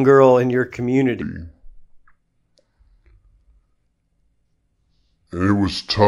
girl in your community. And it was